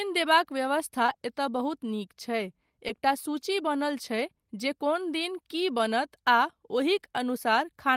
देबाक व्यवस्था एतय बहुत नीक छै, एकटा सूची बनल छै जे कोन दिन की बनत आ ओहिक अनुसार खाना